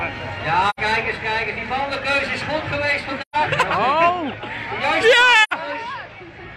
Ja, kijk eens, kijk eens. Die de bandenkeuze is goed geweest vandaag. Oh! ja!